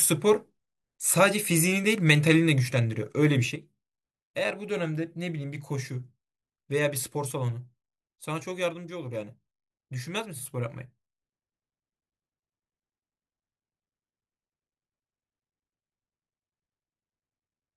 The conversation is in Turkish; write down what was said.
spor sadece fiziğini değil mentalini de güçlendiriyor. Öyle bir şey. Eğer bu dönemde ne bileyim bir koşu veya bir spor salonu sana çok yardımcı olur yani. Düşünmez misin spor yapmayı?